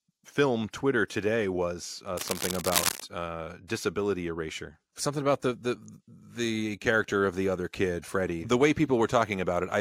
film Twitter today was uh, something about uh, disability erasure. Something about the, the the character of the other kid, Freddie. The way people were talking about it, I